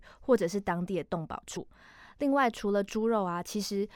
或者是当地的动保处。另外，除了猪肉啊，其实